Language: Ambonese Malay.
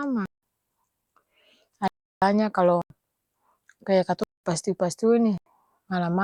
ada kala nya kalo kaya katong pastiu-pastiu ini, malam-malam